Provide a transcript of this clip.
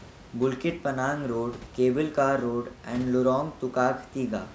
Bukit Panjang Road Cable Car Road and Lorong Tukang Tiga